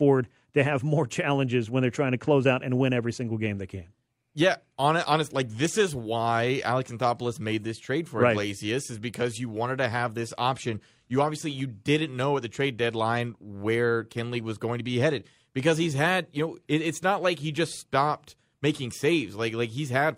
afford to have more challenges when they're trying to close out and win every single game they can. Yeah, on honest, like this is why Alex Anthopoulos made this trade for right. Iglesias is because you wanted to have this option. You obviously you didn't know at the trade deadline where Kenley was going to be headed because he's had you know it, it's not like he just stopped making saves like like he's had